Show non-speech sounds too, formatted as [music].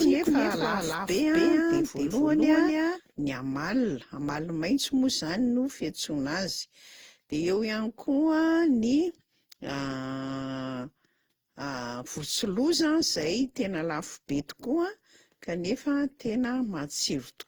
tiako nefa lafo be a de voalohany a ny amalona, amalo-maitso moa zany no fiantsoana azy, de eo ihany koa ny [hesitation] vorontsiloza zay tena lafobe tokoa kanefa tena matsiro